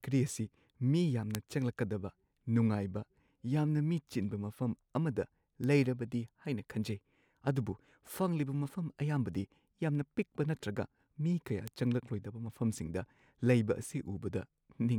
bakery ꯑꯁꯤ ꯃꯤ ꯌꯥꯝꯅ ꯆꯪꯂꯛꯀꯗꯕ ꯅꯨꯡꯉꯥꯏꯕ, ꯌꯥꯝꯅ ꯃꯤ ꯆꯤꯟꯕ ꯃꯐꯝ ꯑꯃꯗ ꯂꯩꯔꯕꯗꯤ ꯍꯥꯏꯅ ꯈꯟꯖꯩ, ꯑꯗꯨꯕꯨ ꯐꯪꯂꯤꯕ ꯃꯐꯝ ꯑꯌꯥꯝꯕꯗꯤ ꯌꯥꯝꯅ ꯄꯤꯛꯄ ꯅꯠꯇ꯭ꯔꯒ ꯃꯤ ꯀꯌꯥ ꯆꯪꯂꯛꯂꯣꯢꯗꯕ ꯃꯐꯝꯁꯤꯡꯗ ꯂꯩꯕ ꯑꯁꯤ ꯎꯕꯗ